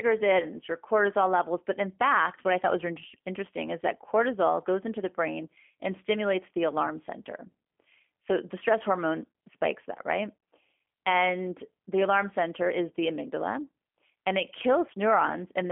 triggers it and your cortisol levels. But in fact, what I thought was re- interesting is that cortisol goes into the brain and stimulates the alarm center. So the stress hormone spikes that, right? And the alarm center is the amygdala. And it kills neurons in the